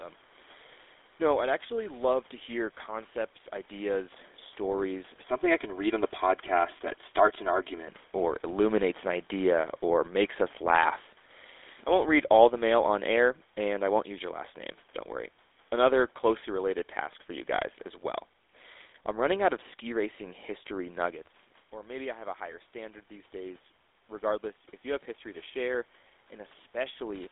them. No, I'd actually love to hear concepts, ideas, stories, something I can read on the podcast that starts an argument or illuminates an idea or makes us laugh. I won't read all the mail on air and I won't use your last name, don't worry. Another closely related task for you guys as well. I'm running out of ski racing history nuggets, or maybe I have a higher standard these days. Regardless, if you have history to share, and especially if